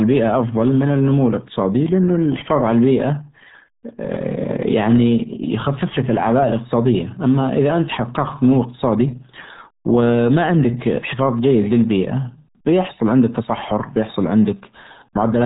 مشهورين جدا في العصر الحديث سواء في المملكة او براه المملكة يمكن اشهرهم في الاونة الاخيرة ناصر الفراعنة برنامج شاعر مليون طلع الصراحة شعراء يعني في الشعر الحديث اقوياء جدا جدا جدا الشعر الحديث